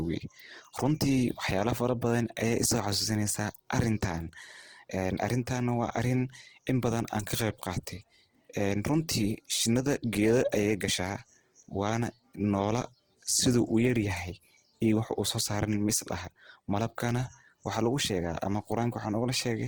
jokay ruunta waxyala farabadhan ee se xasusatay ee arintan wa arin inbathan ka qeeb Qatay ee ruunta sheenitha joktoh keetha Aya kashah wana noola inu yaryahay oo susaran maislahay halkan waxa lagu sheekah amah Quranka maxalagu sheekah,